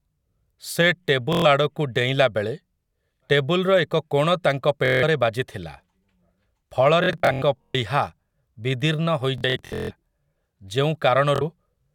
ସେ ଟେବୁଲ୍‌ ଆଡ଼କୁ ଡେଇଁଲା ବେଳେ ଟେବୁଲ୍‌‌ର ଏକ କୋଣ ତାଙ୍କ ପେଟରେ ବାଜିଥିଲା, ଫଳରେ ତାଙ୍କ ପ୍ଳୀହା ବିଦୀର୍ଣ୍ଣ ହୋଇଯାଇଥିଲା ଯେଉଁ କାରଣରୁ